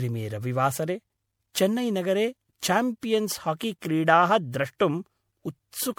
अग्रिमे रविवासरे चेन्नैनगरे च्याम्पियन्स् हाकीक्रीडाः द्रष्टुम् उत्सुकः